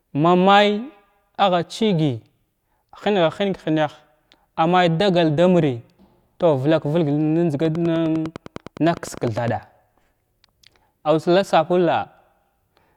ma may agha chigəy həngha həng hənah mnay dagal dami tow vlak vəlg naajzgan nim aksa kthaɗa aw thira sapolla